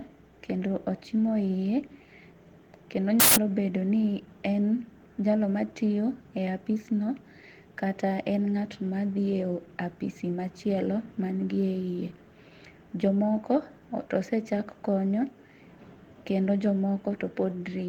kendo ochimo iye, kendo onyalo bedo ni en jalo matiyo e apisno, kata en ng'at mdhi e apis machielo manie iye. Jomoko to osechak konyo kendo jomoko to pod